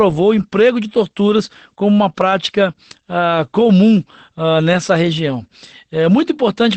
aprovou o emprego de torturas como uma prática uh, comum uh, nessa região. É, muito importante